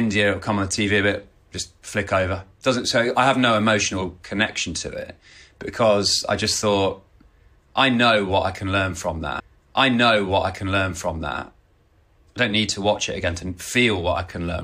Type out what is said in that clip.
India it'll come on the TV a bit just flick over. Doesn't so I have no emotional connection to it because I just thought I know what I can learn from that. I don't need to watch it again to feel what I can learn